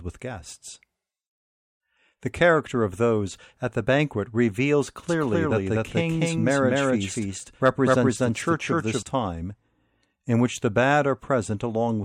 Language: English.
with guests. The character of those at the banquet reveals clearly that the king's marriage feast represents the church of this time, in which the bad are present along